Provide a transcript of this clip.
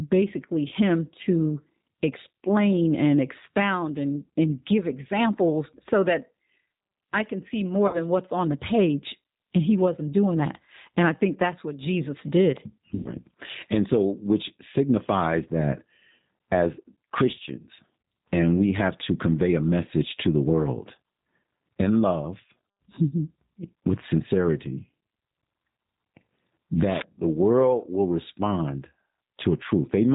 basically him to explain and expound and, and give examples so that I can see more than what's on the page. And he wasn't doing that. And I think that's what Jesus did. Right. And so, which signifies that as Christians, and we have to convey a message to the world in love, mm-hmm. with sincerity, that the world will respond to a truth. They